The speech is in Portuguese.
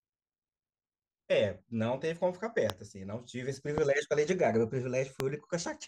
É, não teve como ficar perto, assim, não tive esse privilégio com a Lady Gaga, meu privilégio foi o único com a